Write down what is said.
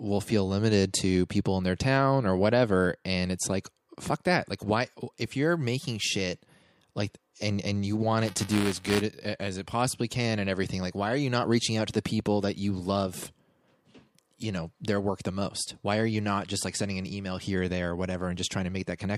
will feel limited to people in their town or whatever and it's like fuck that. Like why if you're making shit like and and you want it to do as good as it possibly can and everything, like why are you not reaching out to the people that you love you know their work the most why are you not just like sending an email here or there or whatever and just trying to make that connection